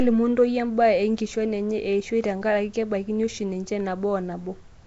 Kelimu ntoyie mbaa enkishon enye eishoi tenkaraki kebaikini oshi ninche nabo o nabo